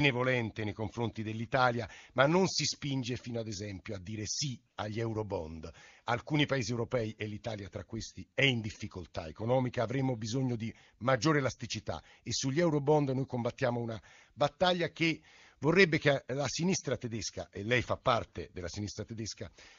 benevolente nei confronti dell'Italia, ma non si spinge fino ad esempio a dire sì agli eurobond. Alcuni paesi europei, e l'Italia tra questi, è in difficoltà economica, avremo bisogno di maggiore elasticità e sugli eurobond noi combattiamo una battaglia che vorrebbe che la sinistra tedesca, e lei fa parte della sinistra tedesca,